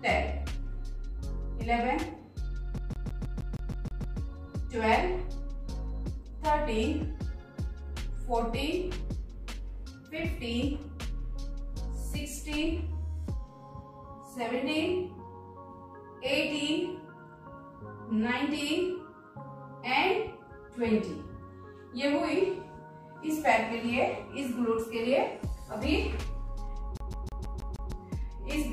ten. Eleven, twelve, thirteen, fourteen, fifteen, sixteen, seventeen, eighteen, nineteen, and twenty. ये हुई इस पैर के लिए इस ग्लूट के लिए अभी इस